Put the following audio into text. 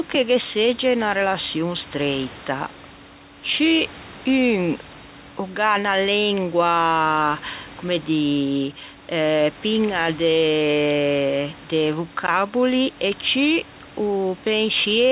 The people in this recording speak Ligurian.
che ghe segge 'na relaçion streita ciù un o gh'à na lengua piña de vocaboli e ciù o pensceo